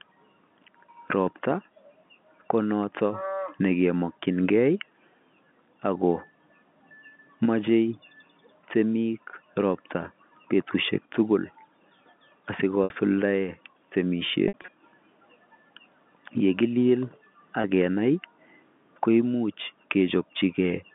roptaa ko notoon nekemakyinigei ako machei temiik roptaa betusiek asikosuldaen temisiet ye kiliel ak kenai koimuuch kepchapchikei